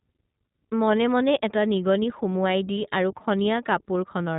মনে মনে এটা নিগনি সুমুয়াইদি আৰু খনীয়া কাপোৰ খনৰ